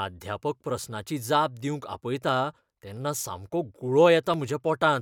प्राध्यापक प्रस्नाची जाप दिवंक आपयता तेन्ना सामको गुळो येता म्हज्या पोटांत.